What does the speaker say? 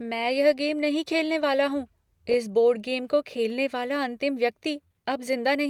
मैं यह गेम नहीं खेलने वाला हूँ। इस बोर्ड गेम को खेलने वाला अंतिम व्यक्ति अब जिंदा नहीं